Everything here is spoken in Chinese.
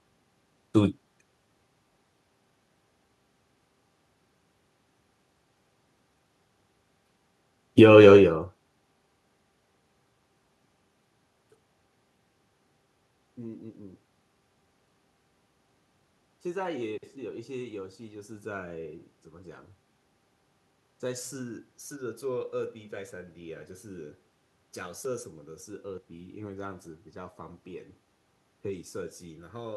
对有有有，嗯嗯嗯，现在也是有一些游戏就是在怎么讲？再试试着做二 D 再三 D 啊，就是角色什么的是二 D，因为这样子比较方便，可以设计。然后，